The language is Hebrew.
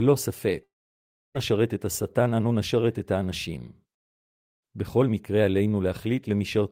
ללא ספק, נשרת את השטן, אנו נשרת את האנשים. בכל מקרה עלינו להחליט למשרתים